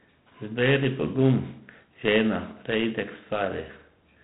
Zberi pogum, žena, preidi k stvari.